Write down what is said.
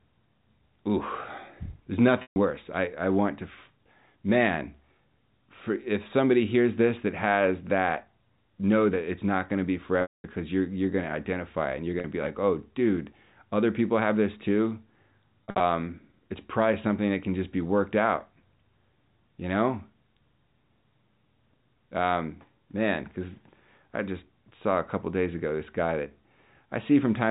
Ooh, there's nothing worse. I, I want to, f- man, for, if somebody hears this that has that, know that it's not going to be forever because you're, you're going to identify and you're going to be like, oh, dude, other people have this too. Um, it's probably something that can just be worked out, you know? Um, man, because I just saw a couple days ago this guy that I see from time